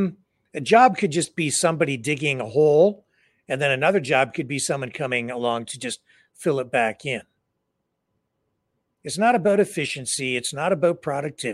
a job could just be somebody digging a hole, and then another job could be someone coming along to just fill it back in. It's not about efficiency, it's not about productivity,